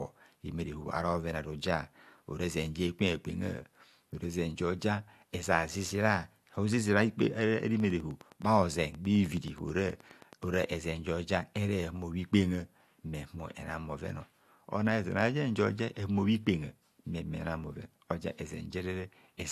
rimerehub ara bhoven aruja. Ora ezen jekpegha kpegha or ezen jo ja ezazizizra ozizira a'rimerebub bha hoze, bhaiviri ora, ora ezen joja ere humor bhikpengha mme humor ena bhoven ona ezen ajen jo ja ehumor bhikpengha humor ena bhoven oja ezen jere